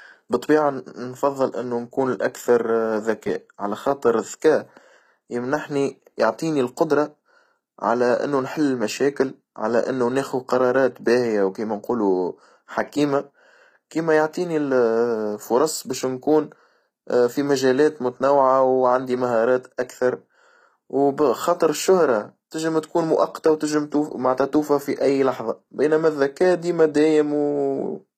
بطبيعة نفظل إنه نكون الأكثر ذكاء، على خاطر الذكاء يمنحني يعطيني القدرة على إنو نحل المشاكل على إنو ناخدو قرارات باهية وكيما نقولو حكيمة، كيما يعطيني الفرص باش نكون في مجالات متنوعة وعندي مهارات أكثر أو بخاطر الشهرة تجم تكون مؤقتة وتجم توفى معنتها توفى في أي لحظة، بينما الذكاء ديما دايم ومعك.